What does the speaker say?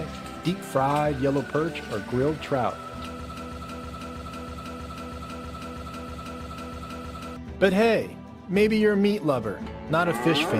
deep fried yellow perch, or grilled trout. But hey, maybe you're a meat lover, not a fish